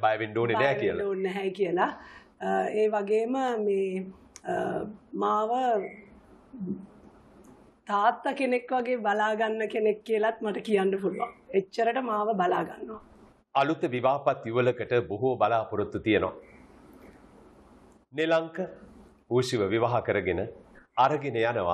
බයිවෙන්ඩෝන නෑ කියලා ඔන්න හැ කියලා ඒ වගේම මේ මාව තාත්ත කෙනෙක් වගේ බලාගන්න කෙනෙක් කියලත් මට කියන්න පුළුවන් එච්චරට මාව බලාගන්නවා අලුත විවාපත් යුවලකට බොහෝ බලාපොරොත්තු තියෙනවා නෙලංක ඌෂිව විවාහ කරගෙන අරගෙන යනවා